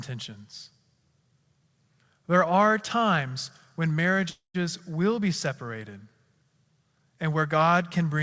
intentions. There are times when marriages will be separated and where God can bring